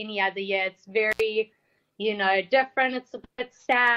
any other year. It's very, you know, different. It's a bit sad,